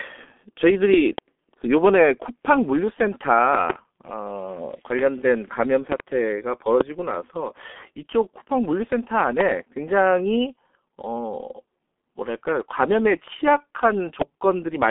저희들이 그 요번에 쿠팡 물류센터 어, 관련된 감염 사태가 벌어지고 나서 이쪽 쿠팡 물류센터 안에 굉장히 어 뭐랄까 감염에 취약한 조건들이